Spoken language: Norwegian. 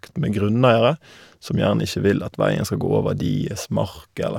med grunneiere som gjerne ikke vil at veien skal gå over deres mark, eller...